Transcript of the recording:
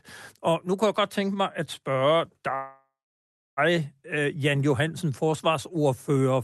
Og nu kunne jeg godt tænke mig at spørge dig, øh, Jan Johansen, forsvarsordfører